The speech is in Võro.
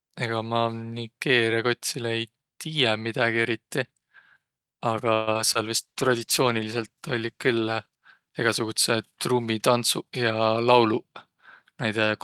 Egaq ma Nigeeriä kotsilõ ei tiiäq midägi eriti, aga sääl vist traditsioonilidsõlt olliq külh egäsugudsõq trummitandsuq ja -lauluq näide